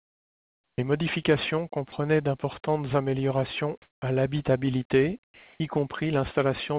Les modifications comprenaient d'importantes améliorations à l'habitabilité, y compris l'installation